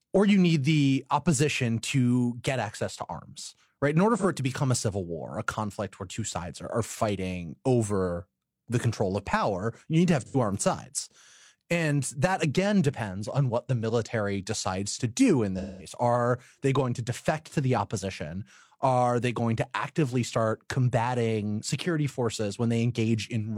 or you need the opposition to get access to arms, right? In order for it to become a civil war, a conflict where two sides are, are fighting over the control of power, you need to have armed sides. And that again depends on what the military decides to do in this Are they going to defect to the opposition? Are they going to actively start combating security forces when they engage in